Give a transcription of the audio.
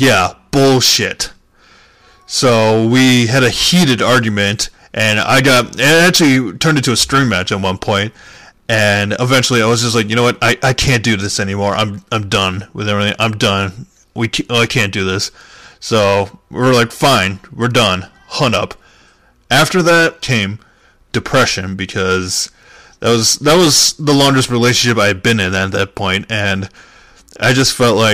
Yeah, bullshit. So we had a heated argument and I got it actually turned into a string match at one point, and eventually I was just like, you know what, I, I can't do this anymore. I'm I'm done with everything. I'm done. We can't, I can't do this. So we're like, fine, we're done. Hunt up. After that came depression because that was that was the longest relationship I had been in at that point, and I just felt like